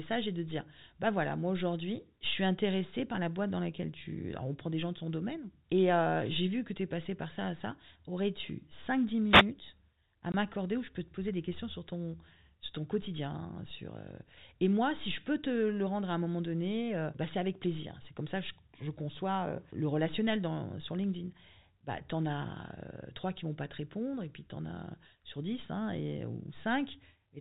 message et de dire Bah voilà, moi aujourd'hui, je suis intéressé par la boîte dans laquelle tu. Alors, on prend des gens de son domaine. Et euh, j'ai vu que tu es passé par ça à ça. Aurais-tu 5-10 minutes à m'accorder où je peux te poser des questions sur ton quotidien, sur euh, et moi si je peux te le rendre à un moment donné, bah, c'est avec plaisir. C'est comme ça que je, conçois le relationnel sur LinkedIn. Bah, t'en as trois qui vont pas te répondre et puis t'en as sur 10 hein, et, ou 5 et